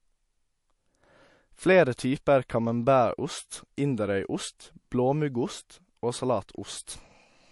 Flere typer camembert-ost, Inderøyost, blåmuggost og salatost.